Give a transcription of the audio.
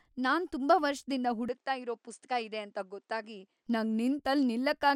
ನಾನ್ ತುಂಬಾ ವರ್ಷ್‌ದಿಂದ ಹುಡುಕ್ತಾ ಇರೋ ಪುಸ್ತಕ ಇದೆ ಅಂತ ಗೊತ್ತಾಗಿ ನಂಗ್‌ ನಿಂತಲ್‌ ನಿಲ್ಲಕ್ಕಾಗ್ಲಿಲ್ಲ.